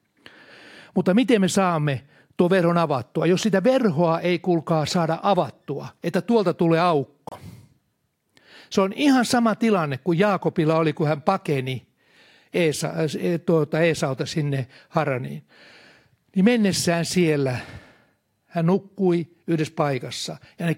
Mutta miten me saamme tuo verhon avattua? Jos sitä verhoa ei kulkaa saada avattua, että tuolta tulee aukko – se on ihan sama tilanne kuin Jaakobilla oli, kun hän pakeni Eesa, äh, tuota, Eesauta sinne Haraniin. Niin mennessään siellä hän nukkui yhdessä paikassa ja näki